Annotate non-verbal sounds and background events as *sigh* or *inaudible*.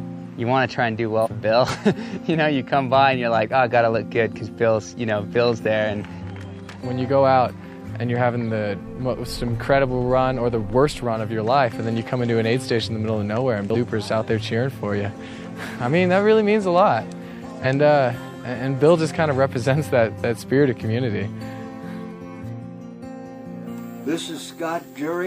You want to try and do well for Bill. *laughs* you know, you come by and you're like, oh, I got to look good because Bill's, you know, Bill's there. And when you go out and you're having the most incredible run or the worst run of your life, and then you come into an aid station in the middle of nowhere and Dooper's out there cheering for you. *laughs* I mean, that really means a lot. And, uh, and Bill just kind of represents that, that spirit of community. This is Scott Jurek,